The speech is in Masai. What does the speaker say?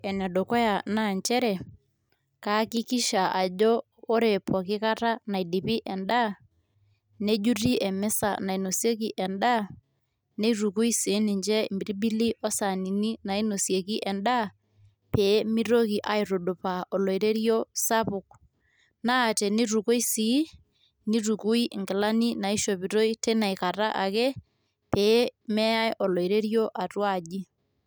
ene dukuya naa nchere kayakikisha ajo ore pooki kata naidipi edaa, nejuti emisa nainosieki edaa neitukui sii ninche, impirbili osaanini nainosieki edaa, pee meitoki aitudupaa oloiterio sapuk, naa teneitukui sii, neitukui sii inkilani naishopitoi pee meyae oloiterio atua aji.